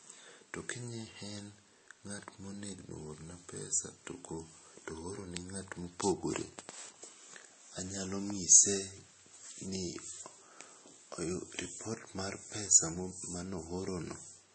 To ka ne en ng'at ma onego orna pesa to oore ne ng'at ma opogore anyalo ng'ise ni oyud lipot mar pesa ma ne ooro no